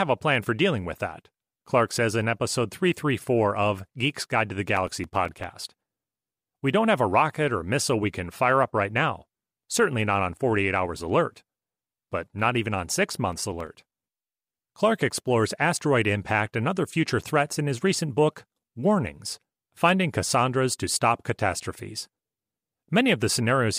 have a plan for dealing with that, Clarke says in episode 334 of Geek's Guide to the Galaxy podcast. We don't have a rocket or missile we can fire up right now, certainly not on 48 hours alert, but not even on six months alert. Clarke explores asteroid impact and other future threats in his recent book, Warnings Finding Cassandras to Stop Catastrophes. Many of the scenarios